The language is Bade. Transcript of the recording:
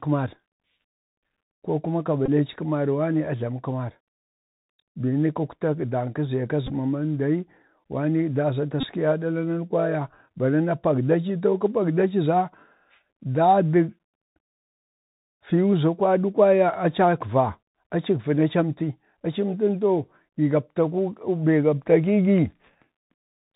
kə ajlaŋ kazi mama wanii daa za taskiya nii ɗala nanu kwaya bari na pagda ci, to kə pagda ci za daa dək feewa za kwadu kwaya aca-agva, a ci əgva ni aciamti, aci əmtən to gi gaptakuu bee gaptakii gi,